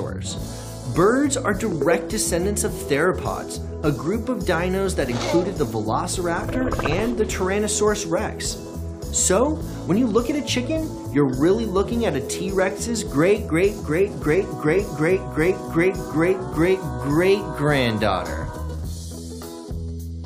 Birds are direct descendants of theropods, a group of dinos that included the velociraptor and the Tyrannosaurus rex. So, when you look at a chicken, you're really looking at a T Rex's great, great, great, great, great, great, great, great, great, great, great granddaughter